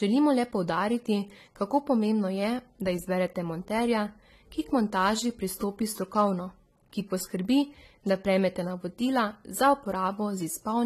Želimo le poudariti, kako pomembno je, da izberete monterja, ki k montaži pristopi strokovno, ki poskrbi, da prejmete navodila za uporabo z izpolnjeno